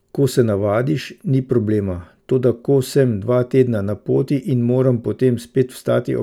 Ko se navadiš, ni problema, toda ko sem dva tedna na poti in moram potem spet vstati